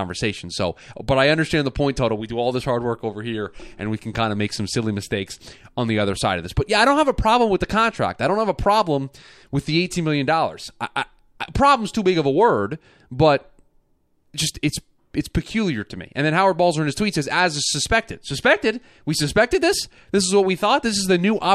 conversation. So, but I understand the point Tuttle. We do all this hard work over here, and we can kind of make some silly mistakes on the other side of this. But yeah, I don't have a problem with the contract. I don't have a problem with the eighteen million dollars. Problem's too big of a word, but just it's it's peculiar to me. And then Howard Balzer in his tweet says, as is suspected. Suspected? We suspected this? This is what we thought? This is the new